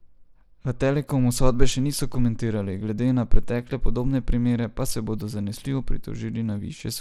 V Telekomu sodbe še niso komentirali, glede na pretekle podobne primere pa se bodo zanesljivo pritožili na višje